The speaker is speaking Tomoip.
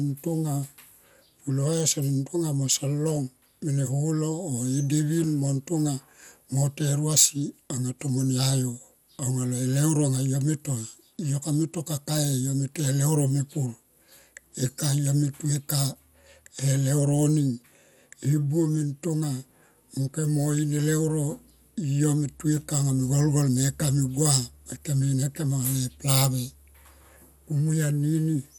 tonga pulo hua yo son nin tonga mo son long mene holo oh e devin mon tonga mo te e ruasi aunga tomo nia yo aunga le leuro anga yo me toi. Yo kame toi kakae yome toi mepur. Eka yo me to e ka e ka e leuro ning e buo men tonga mung kone mo in e leuro yo me tu eka anga me golgol mo eka me gua mo ikem me in hakem anga le plave kumui anini.